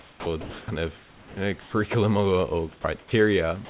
or kind of know curriculum or, or criteria,